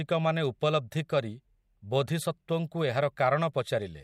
ମୂଷିକମାନେ ଉପଲବ୍ଧି କରି ବୋଧିସତ୍ତ୍ୱଙ୍କୁ ଏହାର କାରଣ ପଚାରିଲେ ।